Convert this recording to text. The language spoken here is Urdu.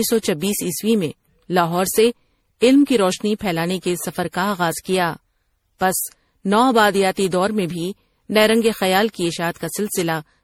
سو چبیس عیسوی میں لاہور سے علم کی روشنی پھیلانے کے سفر کا آغاز کیا پس نو آبادیاتی دور میں بھی نیرنگ خیال کی اشاعت کا سلسلہ